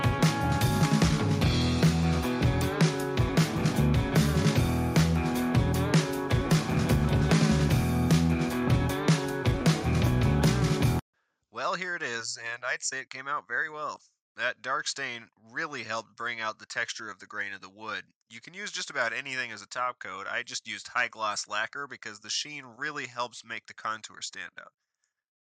was, and I'd say it came out very well. That dark stain really helped bring out the texture of the grain of the wood. You can use just about anything as a top coat. I just used high gloss lacquer because the sheen really helps make the contour stand out.